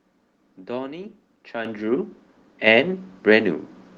Dhoni Chandra and Renu